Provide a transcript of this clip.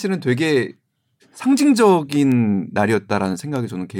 사실은 되게 상징적인 날이었다라는 생각이 저는